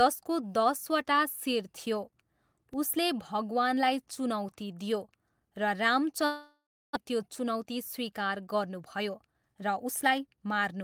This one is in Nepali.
जसको दसवटा शिर थियो, उसले भगवानलाई चुनौती दियो र रामचन्द्रले त्यो चुनौती स्वीकार गर्नुभयो र उसलाई